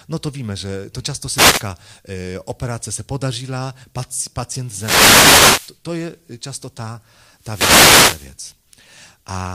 No to wiemy, że to często se rzeka, operacja se podarzyła, pacjent zemrzel. No to, to, to jest często ta, ta wiec, ta chlewiec. A